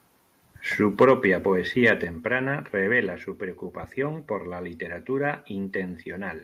Su propia poesía temprana revela su preocupación por la literatura intencional.